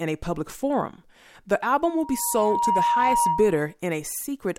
in a public forum. The album will be sold to the highest bidder in a secret